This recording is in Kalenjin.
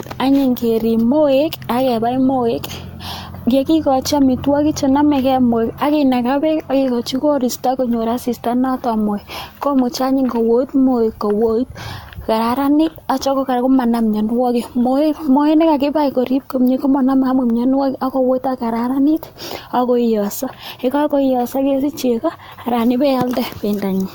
anyun kerip moek akebai moek yekikochi amitwokik chenomekei moek akinaga bek akekochi koristo konyor asista notok moek komuchi any kout moek atya kora komanam mianwokik moek moita nekakibai akerip komye komanome mianwokik akoipko kararanit akoiyoso yekako iyoso kesich cheko anan ialde bendonyi.